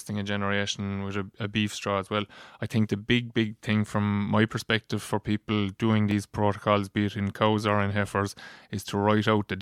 a generation with a, a beef straw as well. I think the big, big thing from my perspective for people doing these protocols, be it in cows or in heifers, is to write out the